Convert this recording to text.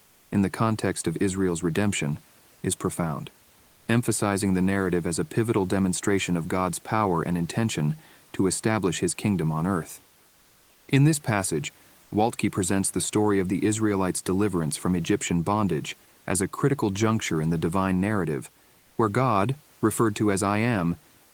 in the context of Israel's redemption, is profound, emphasizing the narrative as a pivotal demonstration of God's power and intention to establish his kingdom on earth. In this passage, Waltke presents the story of the Israelites' deliverance from Egyptian bondage as a critical juncture in the divine narrative, where God, referred to as I am,